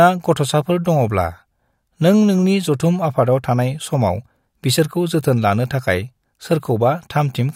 गथ'साफोर दङ'ब्ला, नों नोंनि जथुम आफादाव थानाय समाव बिसोरखौ जोथोन लानो थाखाय सोरखौबा थाम थिम